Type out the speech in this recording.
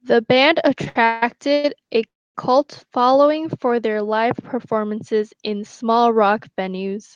The band attracted a cult following for their live performances in small rock venues.